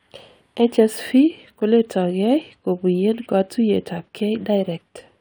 HSV koletagei kobuyen kotuyet ab gei direct